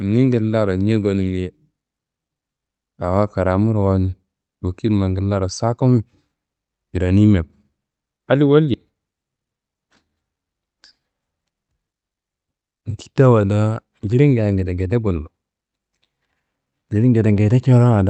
ni ngillaro ñea konimiye awo kramuro walj wokinima ngillaro sakum kranimia adi walji. Kitawuwa da jilinga ngedengede bundo, jili ngedengede corowa